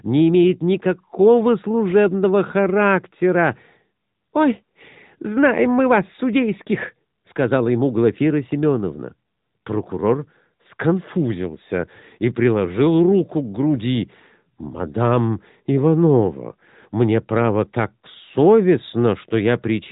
не имеет никакого служебного характера». «Ой, знаем мы вас, судейских», — сказала ему Глафира Семеновна. Прокурор сконфузился и приложил руку к груди, — «Мадам Иванова, мне право так совестно, что я причинил